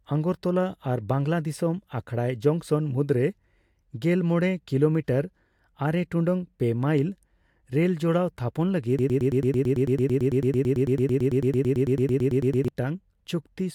ᱟᱜᱚᱨᱛᱚᱞᱟ ᱟᱨ ᱵᱟᱝᱞᱟᱫᱤᱥᱟᱹᱢ ᱟᱠᱷᱟᱭᱲᱟ ᱡᱚᱝᱥᱚᱱ ᱢᱩᱫᱨᱮ ᱜᱮᱞᱢᱚᱲᱮ ᱠᱤᱞᱳᱢᱤᱴᱟᱨ (ᱟᱨᱮ ᱴᱩᱰᱟᱹᱜ ᱯᱮ ᱢᱟᱭᱞ) ᱨᱮᱞ ᱡᱚᱲᱟᱣ ᱛᱷᱟᱯᱚᱱ ᱞᱟᱹᱜᱤᱫ ᱢᱤᱫᱴᱟᱝ ᱪᱩᱠᱛᱤ